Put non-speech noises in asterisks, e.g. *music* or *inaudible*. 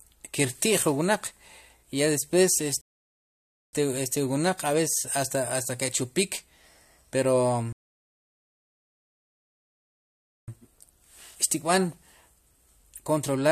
*hesitation* kirti'j wu wnaq i ya despues este este wu wnaq aves hasta, hasta ke'chupik pero xtkb'an kontrolar